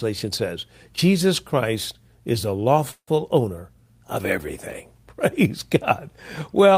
translation says Jesus Christ is the lawful owner of everything. Praise God. Well,